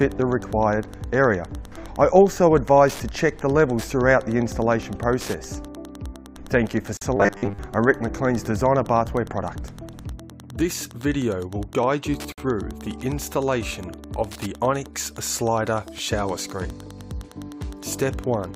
fit the required area. I also advise to check the levels throughout the installation process. Thank you for selecting a Rick McLean's Designer Bathware product. This video will guide you through the installation of the Onyx slider shower screen. Step 1.